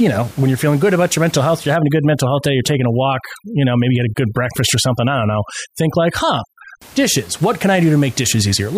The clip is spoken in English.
you know, when you're feeling good about your mental health, you're having a good mental health day, you're taking a walk, you know, maybe you had a good breakfast or something, I don't know. Think like, huh, dishes what can i do to make dishes easier